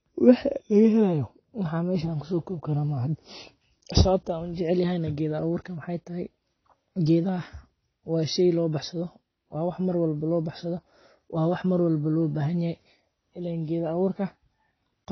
waxaa laga helaa yo in xaggaan shan ku soo koob ka raaxo ah. Sababta uun jecel yahayna gida awoorka maxaa tay? Geda ah waa shay loo baxsado. Waa wax mar walbo loo baxsado. Waa wax mar walbo loo baahan yahay. Illen gida awoorka